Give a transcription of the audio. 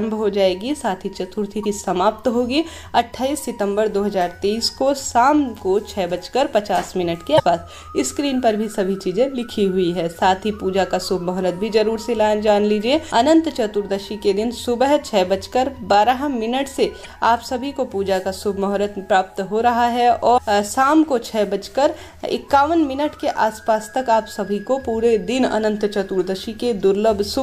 हो जाएगी साथ ही चतुर्थी तिथि समाप्त होगी 28 सितंबर 2023 को शाम को छः बजकर पचास मिनट के आसपास स्क्रीन पर भी सभी चीज़ें लिखी हुई है साथ ही पूजा का शुभ मुहूर्त भी जरूर से जान लीजिए अनंत चतुर्दशी के दिन सुबह छः बजकर बारह मिनट से आप सभी को पूजा का शुभ मुहूर्त प्राप्त हो रहा है और शाम को छः बजकर इक्यावन मिनट के आसपास तक आप सभी को पूरे दिन अनंत चतुर्दशी के दुर्लभ शुभ